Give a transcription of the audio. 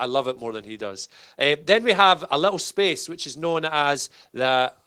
I love it more than he does. Uh, then we have a little space which is known as the,